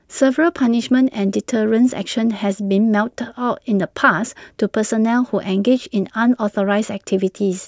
severe punishments and deterrence action has been meted out in the past to personnel who engaged in unauthorised activities